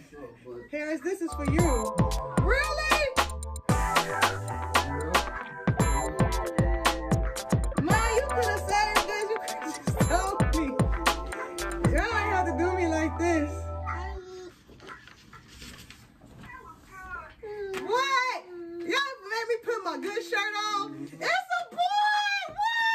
saw, but Harris, this is for you. Really? Man, you could have saved this. You could have just told me. you don't have to do me like this.